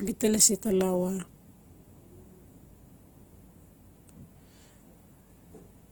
gita lasi talawa